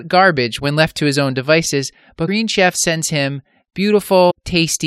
garbage when left to his own devices, but Green Chef sends him beautiful, tasty,